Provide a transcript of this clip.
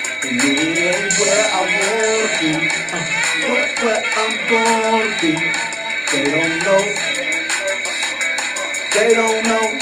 And it ain't where I wanna be, uh, but where I'm gonna be. They don't know.